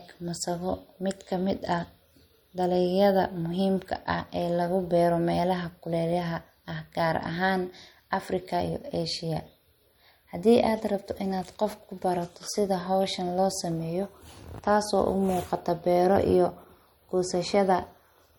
masago mid ka mid ah daleyada muhiimka ah ee lagu beero meelaha kuleelyah ah gaar ahaan Africa iyo Asia. Hadii aad rabto inaad qof ku barato sida hawshan loo sameeyo taaso u muuqata beeru iyo kuuseyshada